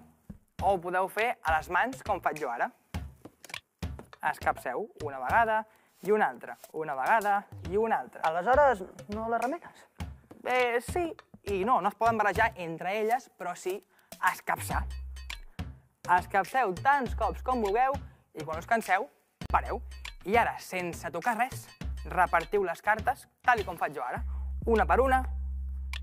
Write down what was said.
o ho podeu fer a les mans, com faig jo ara. Escapseu una vegada i una altra, una vegada i una altra. Aleshores, no les remenes? Eh, sí, i no, no es poden barrejar entre elles, però sí escapçar. Escapceu tants cops com vulgueu i quan us canseu, pareu. I ara, sense tocar res, repartiu les cartes tal com faig jo ara. Una per una,